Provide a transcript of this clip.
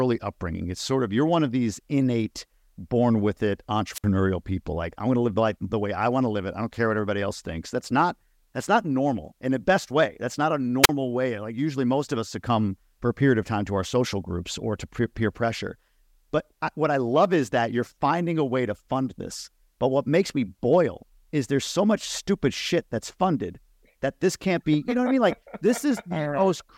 early upbringing, it's sort of you're one of these innate, born with it entrepreneurial people. Like I'm going to live life the way I want to live it. I don't care what everybody else thinks. That's not that's not normal in the best way. That's not a normal way. Like usually, most of us succumb for a period of time to our social groups or to peer pressure. But I, what I love is that you're finding a way to fund this. But what makes me boil is there's so much stupid shit that's funded that this can't be, you know what I mean? Like, this is the most